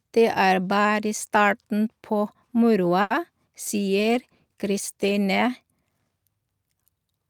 Dette er bare starten på moroa, sier Kristine